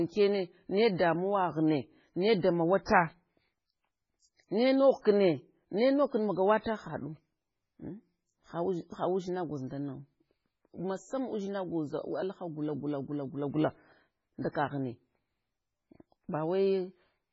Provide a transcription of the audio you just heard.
an kene, ne damuwaghne, ne damawa ta, ne mog kne, ne damawata, ne mog kne, ne mog kun magawata haɗie, an ha udzina gwoz ha gula, gula, gula, gula nda kaghne bawai ndala shiɗe ba wai.